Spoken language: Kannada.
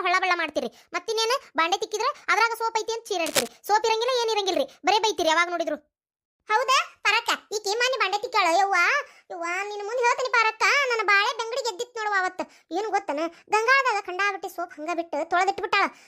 ಹೊಳ್ಳಬಳ್ಳ ಮಾಡ್ತೀರಿ ಮತ್ತಿನ್ನೇನು ಬಾಂಡೆ ತಿಕ್ಕಿದ್ರೆ ಅದ್ರಾಗ ಸೋಪ್ ಐತಿ ಅಂತ ಚೀರಾಡ್ತೀರಿ ಸೋಪ್ ಇರಂಗಿಲ್ಲ ಏನಿರಂಗಿಲ್ಲ ರೀ ಬರೇ ಬೈತೀರಿ ಯಾವಾಗ ನೋಡಿದ್ರು ಹೌದಾ ಪರಕ್ಕ ಈ ಕೇಮಾನಿ ಬಂಡೆ ತಿಕ್ಕಾಳ ಯವ್ವ ಯವ್ವ ನಿನ್ನ ಮುಂದೆ ಹೇಳ್ತೀನಿ ಪಾರಕ್ಕ ನನ್ನ ಬಾಳೆ ಬೆಂಗಡಿ ಗೆದ್ದಿತ್ತು ನೋಡುವ ಅವತ್ತು ಏನು ಗೊತ್ತನ ಗಂಗಾಳದಾಗ ಕಂಡಾಗಟ್ಟಿ ಸೋಪ್ ಹಂಗ ಬಿಟ್ಟು ತೊಳೆದಿಟ್ಟು ಬಿಟ್ಟಾಳ